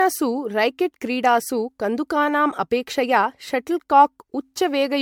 racket क्रीडासु कन्दुकानाम् अपेक्षया शटल्कॉक् उच्च